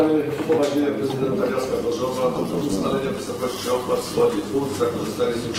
upoważnienia prezydenta miasta Gorzowa do ustalenia wysokości opłat w składzie dwóch za korzystanie z